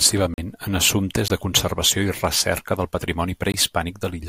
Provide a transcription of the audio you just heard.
extensivament en assumptes de conservació i recerca del patrimoni prehispànic de l'illa.